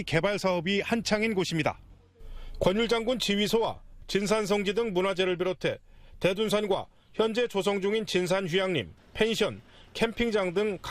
개발 사업이 한창인 곳입니다. 권율 장군 지휘소와 진산성지 등 문화재를 비롯해 대둔산과 현재 조성 중인 진산휴양림, 펜션, 캠핑장 등